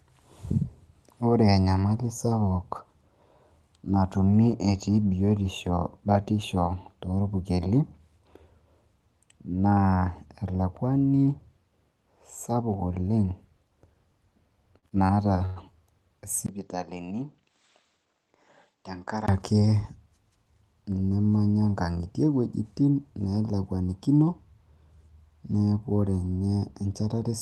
ore enyamali sapuk natumi etii biotisho, batisho toorpukeli, naa elakuani, sapuk oleng naata isipitalini, tenkaraki enemeya inkang'itie iwuejitin neelakuanikino. neeku ore ene enchatata